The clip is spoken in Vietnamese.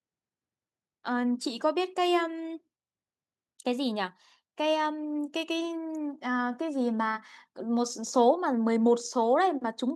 Ờ, chị có biết cái um, cái gì nhỉ? Cái um, cái cái à, cái gì mà một số mà 11 số đấy mà trúng